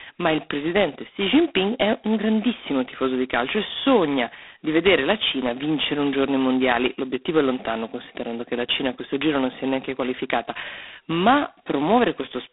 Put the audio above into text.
ma il presidente Xi Jinping è un grandissimo tifoso di calcio e sogna di vedere la Cina vincere un giorno i mondiali. L'obiettivo è lontano considerando che la Cina a questo giro non si è neanche qualificata, ma promuovere questo